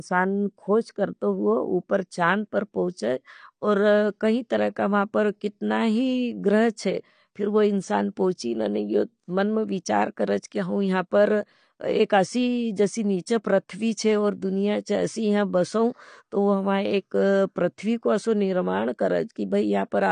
इन्सान खोच करते हूँ उपर चान पर पोचे और कहीं तरह का माँपर कितना ही ग्रह छे फिर वो इंसान पोची न नहीं गियों। मन में विचार करते हूँ कि एक अशी जसी नीच प्रत्वी चे और दुनिया चे अशी यहां बसों तो वो हमा एक प्रत्वी को अशो निर्मान करते हूँ। कि यहां पर